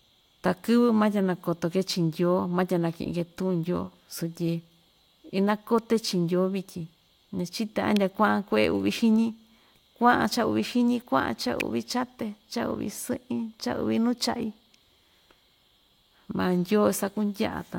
ta kɨvɨ matya nakotoke chii ndyoo matya naki'in‑ke tu'un ndyoo sutyi inakote chii ndyoo vityin ñachite andya kua'an kue'e u'vi xiñi, kua'an cha‑uvi xiñi kua'an cha‑u'vi chate cha‑u'vi sɨɨn‑ii cha‑u'vi nuu cha'i maa ndyoo isakundya'a